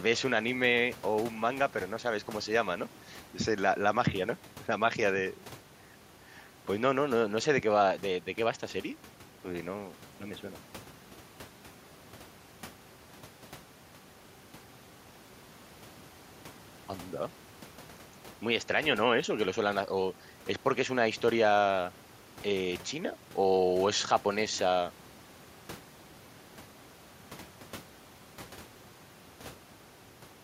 ves un anime o un manga pero no sabes cómo se llama, ¿no? Esa es la, la magia, ¿no? La magia de... Pues no, no, no, no sé de qué va, de, de qué va esta serie, porque no, no me suena. Anda. Muy extraño, ¿no? Eso, que lo suelan... ha- O, ¿es porque es una historia eh, china o es japonesa